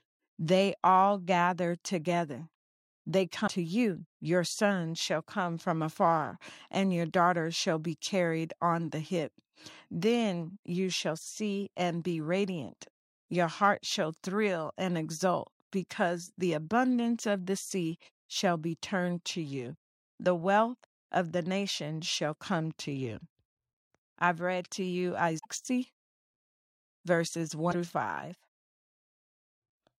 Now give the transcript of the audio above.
They all gather together. They come to you. Your son shall come from afar, and your daughter shall be carried on the hip. Then you shall see and be radiant. Your heart shall thrill and exult because the abundance of the sea shall be turned to you, the wealth of the nations shall come to you. I've read to you Isaiah 60, verses 1 through 5.